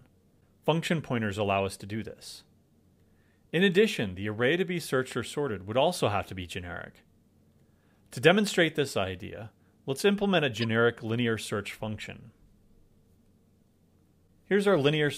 Function pointers allow us to do this. In addition, the array to be searched or sorted would also have to be generic. To demonstrate this idea, let's implement a generic linear search function. Here's our linear